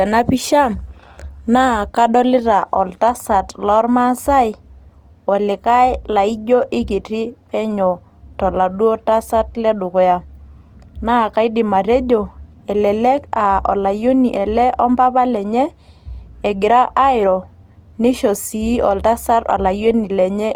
tena pisha, naa kadolita oltasat loormasai olikae laijio kekitie toladuo tasat ledukuya, naa kaidim atejo olayioni ele ompapa lenye egira airo, neisho sii oltasat aloyioni lenye